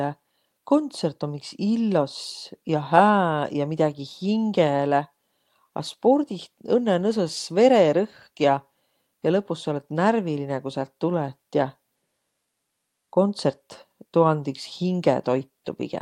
Kontsõrt om iks illos ja hää ja midägi hingele. A spordih õnnõ nõsõs vererõhk ja lõpus olõt närviline, ku säält tulõt ja. Kontsõrt, tuu and iks hingetoitu